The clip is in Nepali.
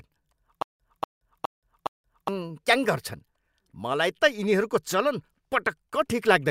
क्याङक्याङ गर्छन्। मलाई त यिनीहरूको चलन पटक्क ठिक लाग्दैन।